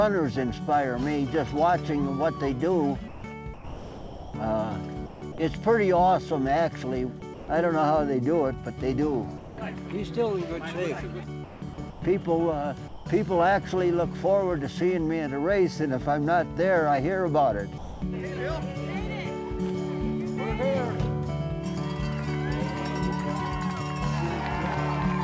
runners inspire me just watching what they do. Uh, it's pretty awesome, actually. I don't know how they do it, but they do. He's still in good shape. People uh, People actually look forward to seeing me at a race, and if I'm not there, I hear about it.